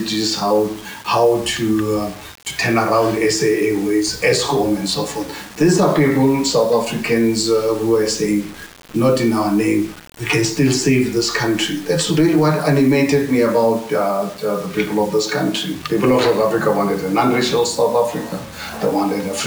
how how to uh, to turn around SAA ways, Eskom and so forth. These are people, South Africans, uh, who are saying, not in our name, we can still save this country. That's really what animated me about uh, the people of this country. People of South Africa wanted a non-racial South Africa. They wanted a free